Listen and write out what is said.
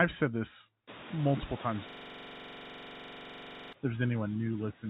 I've said this multiple times there's anyone new listening